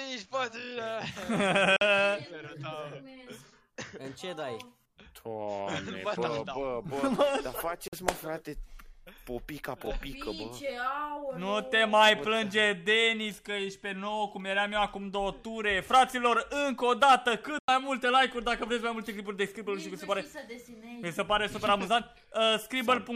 piși, ce Încet Doamne, da, da. bă, bă, bă, bă, dar da. faceți mă frate Popica, popica bă Nu te mai plânge, Denis, că ești pe nou Cum eram eu acum două ture Fraților, încă o dată, cât mai multe like-uri Dacă vreți mai multe clipuri de Scribble și mi se pare Mi se pare super amuzant uh, Scribble.io,